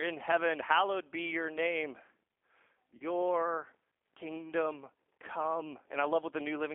in heaven, hallowed be your name, your kingdom come. And I love what the New Living